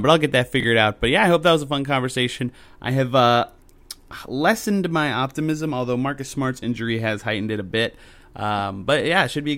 but I'll get that figured out. But yeah, I hope that was a fun conversation. I have uh, lessened my optimism, although Marcus Smart's injury has heightened it a bit. Um, but yeah, it should be a